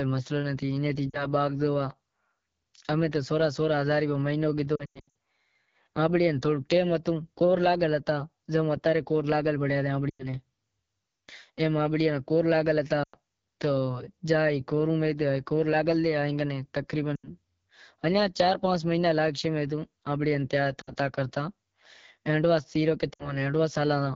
ماناں جام شیوں ہتوں گھومی گھومی وڑے انے تھی نیکریا ایئں بدین چوک آیا کہ بدہا کہیں پٹی بٹی کراواں پسے ڈاکٹر ہتو پٹی کرائے انیں تھی امیں گھریں آوتا ریا، گھرے آوتا ریا تو گھریں زاں انیں تھی اماں رے ہوے، سامان باماں امیں لی زیلے تیار تھیا پسے سورا تیار تھے گیا، پست انیں خوجا اسٹاپ آیا، آنبڑیاں رو باغ سے موٹو ایئں نی، راجڑ منیں